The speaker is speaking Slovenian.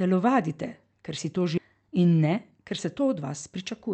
Telovadite, ker si to in ne, ker se to od vas pričakuje.